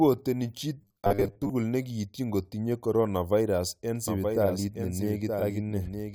Ripoten chii agetugul ne kiityin kotinye coronavirus en sipitalit ne negit aginyee